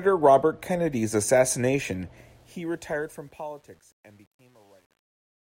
Robert Kennedy's assassination he retired from politics and became a writer.